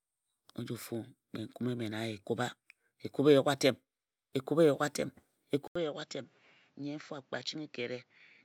Ojofu N kume na ye e kubba. n chora etek ejame. Ojofu N kume na ye e yugha, n chora na ye e kubha e yugha atem e kuba s yugha atem. Nne nto kpe a chigi